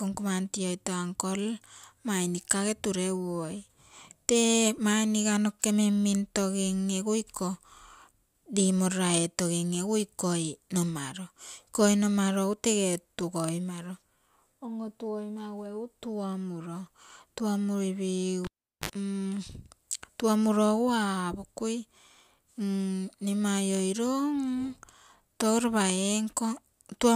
nkomma aunty oito uncle, mainikage tureguoi tee mainiga noke nimnitogim iko limorona ee togim egu iko. nomaro, iko nomaro egu tege otugoimaro, on-otugoimagu egu tuomuro, tuomuipigu, tuomuro egu aapokui mne mai oiro tou lopa enko,